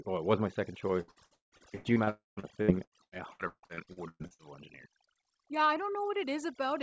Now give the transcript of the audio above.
well, it was my second choice. If geomatics thing, I 100% would have been a civil engineer. Yeah, I don't know what it is about